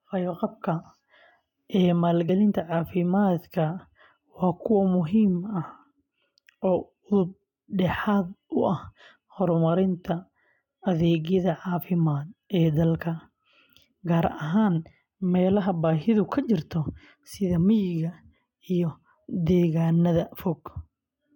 Fayoqabka ee maalgelinta caafimaadka waa kuwo muhiim ah oo udub dhexaad u ah horumarinta adeegyada caafimaad ee dalka, gaar ahaan meelaha baahidu ka jirto sida miyiga iyo deegaannada fog.